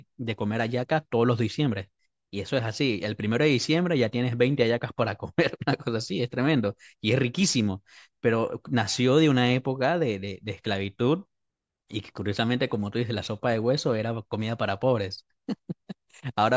de comer hallaca todos los diciembre. Y eso es así. El primero de diciembre ya tienes veinte hallacas para comer, una cosa así, es tremendo. Y es riquísimo. Pero nació de una época de, de, de esclavitud y que curiosamente, como tú dices, la sopa de hueso era comida para pobres. Ahora